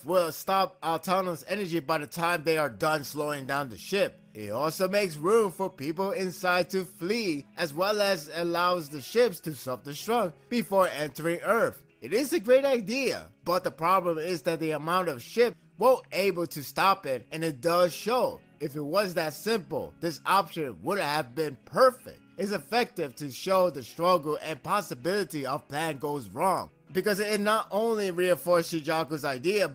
will stop autonomous energy by the time they are done slowing down the ship. It also makes room for people inside to flee as well as allows the ships to self-destruct before entering Earth. It is a great idea, but the problem is that the amount of ships won't able to stop it and it does show. If it was that simple, this option would have been perfect. It's effective to show the struggle and possibility of plan goes wrong, because it not only reinforced Shijaku's idea,